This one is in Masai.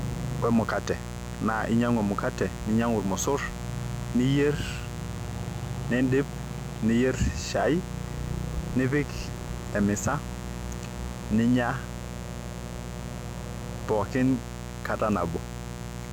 wemukate naa inyiangu emukate ninyiangu irmosor , niyier nindip , niyier shai , nipik emisa, ninya pookin kata nabo.